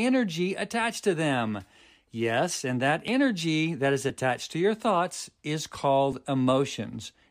energy attached to them. Yes, and that energy that is attached to your thoughts is called emotions.